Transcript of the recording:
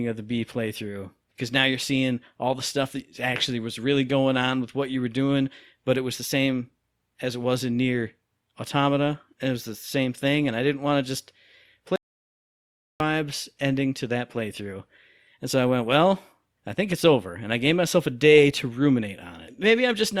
of the B playthrough." Because now you're seeing all the stuff that actually was really going on with what you were doing, but it was the same as it was in NieR Automata and it was the same thing and i didn't want to just play vibes ending to that playthrough and so i went well i think it's over and i gave myself a day to ruminate on it maybe i'm just